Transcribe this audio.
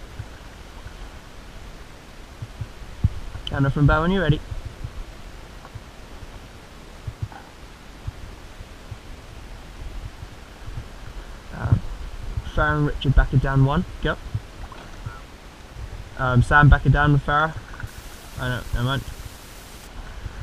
Counter from bow when you're ready. Richard, Richard it down one. Go. Um, Sam it down with Farah. I know, never mind.